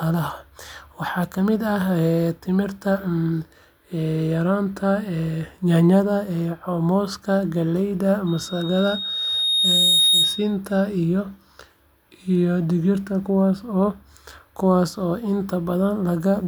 dhaqaalaha. Waxaa ka mid ah timirta, yaanyada, mooska, galleyda, masagada, sisinta iyo digirta kuwaas oo inta badan laga